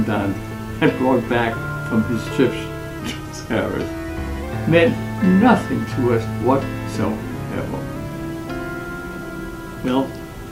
commandant had brought back from his trips to Paris meant nothing to us whatsoever. Well,